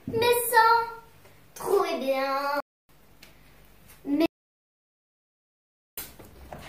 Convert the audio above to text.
mais sans trouver bien. Mais